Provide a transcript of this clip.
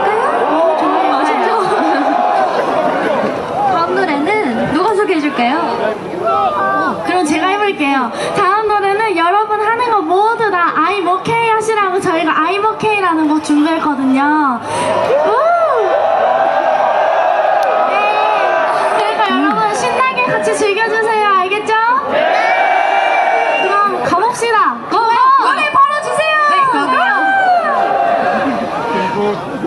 어, 정말 맛있죠? 다음 노래는 누가 소개해 줄까요? 어, 그럼 제가 해볼게요. 다음 노래는 여러분 하는 거 모두 다 I'm OK 하시라고 저희가 I'm OK라는 거 준비했거든요. 네. 그러니까 여러분 신나게 같이 즐겨주세요.